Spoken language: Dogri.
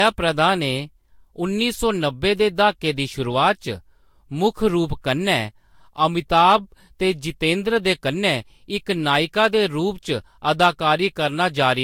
जयाप्रदा ने उन्नी सौ नब्बै दे द्हाके दी शुरुआत च मुक्ख रूप कन्नै अमिताभ ते जितेंद्र दे कन्नै इक नायिका दे रूप च अदाकारी करना जारी